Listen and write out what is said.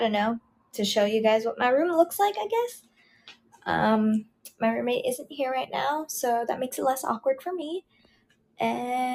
don't know, to show you guys what my room looks like, I guess. Um, my roommate isn't here right now, so that makes it less awkward for me.